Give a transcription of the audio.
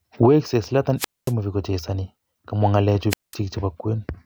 Weksei Zlatan Ibrahimovic kochezoni, kamwa ngalechu pigyik chebo kwen.